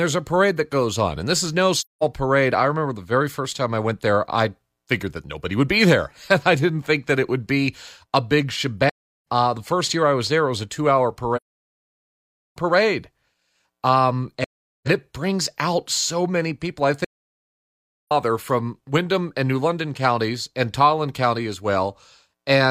there's a parade that goes on. And this is no small parade. I remember the very first time I went there, I figured that nobody would be there. And I didn't think that it would be a big shebang. Uh, the first year I was there, it was a two hour parade. parade. Um, it brings out so many people. I think mother from Windham and New London counties and Tolland County as well, and